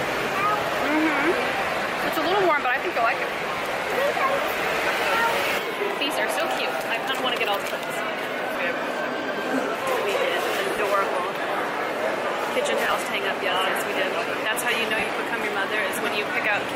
we did. That's how you know you have become your mother is when you pick out